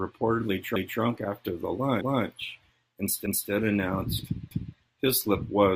reportedly drunk after the lunch, instead announced Hislop was